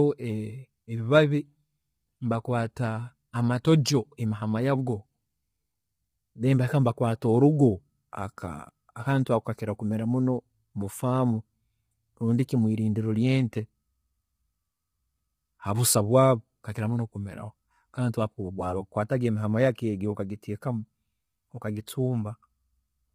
ebibabi nibakwaata amatojo emihamma yago, then nibagaruka nibakwaata orugo, aka- akantu ako nikamera muno mu faamu rundi ki mwiirindiro ry'ente, habusa bwaago, kakira muno kumeraho, akantu ako twaakwaataga emirama yako okagiteekaho, okagicuumba,